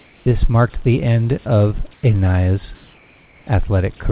This marked the end of a Nia's athletic